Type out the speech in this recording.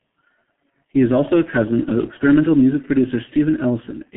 He is also a cousin of experimental music producer Steven Ellison,